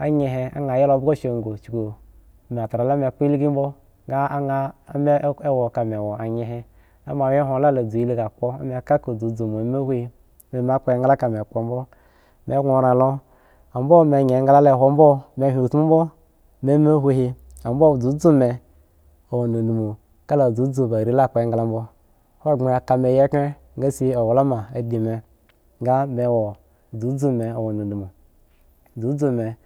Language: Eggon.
a ye he mi anyo yla kobogo a kyegu kuv an tra a mi fou liki bmo mi ka a ka mi how hmow m fou link bi mi kpo engla aa mi kpobmo mi hwi otomo bmo ha hu abo zuzu mi awo dodonn va are kpo engla abin ohangbre kami keyen shi awla shi di mi ga mi wa zuzu mi awo dodom zuzu mi.